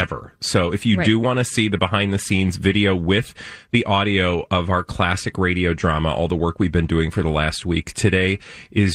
ever. So if you right. do want to see the behind the scenes video with the audio of our classic radio drama, all the work we've been doing for the last week, today is